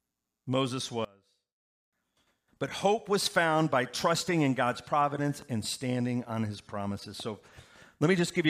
Moses was. But hope was found by trusting in God's providence and standing on his promises. So, let me just give you